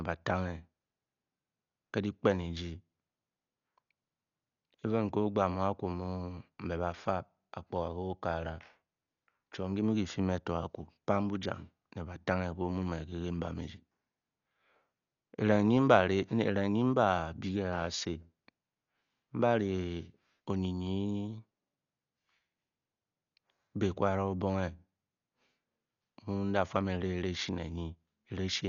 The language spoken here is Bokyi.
bátange ke' dyikpen eji even ké óhbá myi a'ku' mu nbá fa' akpuga ke okagara chwon ki-mu-kifi me o mu ke kiibam eji. eringe nyi nda bi ke Kasi. nbaré onyi-onyi bekwara obonge mu' nda fuam eré erachi ne nyi. erashi